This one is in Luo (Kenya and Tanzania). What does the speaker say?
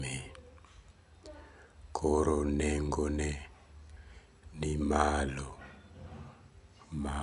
Koro nengo ne ni malo.